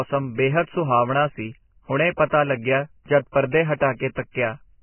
ਮੌਸਮ ਬੇਹੱਦ ਸੁਹਾਵਣਾ ਸੀ, ਹੁਣੇ ਪਤਾ ਲੱਗਿਆ ਜਦ ਪਰਦੇ ਹਟਾਕੇ ਤੱਕਿਆ .